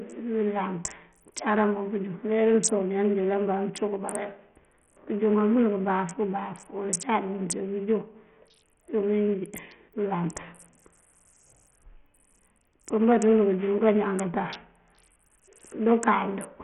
bëlant cáaran bun pëënjuŋ mëëwelí usumbi ambii mëëmbá, amëcúnk bárek unjúŋ pël këbáaf këbaf uwul cáarun ţí bëënjuŋ ţí bëëwínjí: bëlant. Pën mbáa ţíwul këënjukën ñaankaatan, ndookalëdu